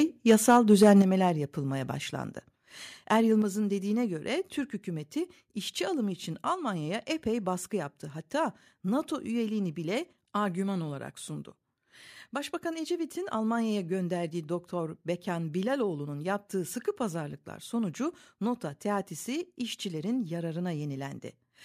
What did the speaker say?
yasal düzenlemeler yapılmaya başlandı. Er Yılmaz'ın dediğine göre Türk hükümeti işçi alımı için Almanya'ya epey baskı yaptı. Hatta NATO üyeliğini bile argüman olarak sundu. Başbakan Ecevit'in Almanya'ya gönderdiği doktor Bekan Bilaloğlu'nun yaptığı sıkı pazarlıklar sonucu nota teatisi işçilerin yararına yenilendi.